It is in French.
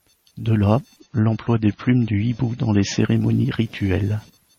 De là, l'emploi des plumes du hibou dans les cérémonies rituelles.